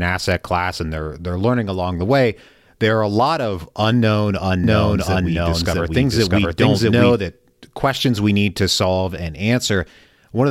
asset class and they're they're learning along the way, there are a lot of unknown unknowns that we discover, things that we don't know that questions we need to solve and answer one of